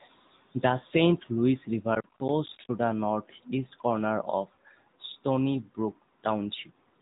The Saint Louis River flows through the northeast corner of Stoney Brook Township.